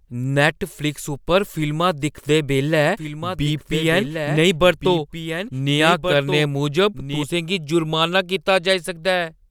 Netflix उप्पर फिल्मां दिखदे बेल्लै वीपीऐन्न नेईं बरतो। नेहा करने मूजब तुसें गी जुर्माना कीता जाई सकदा ऐ।